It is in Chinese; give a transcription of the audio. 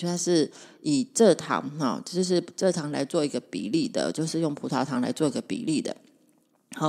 它是以蔗糖哈，就是蔗糖来做一个比例的，就是用葡萄糖来做一个比例的。好，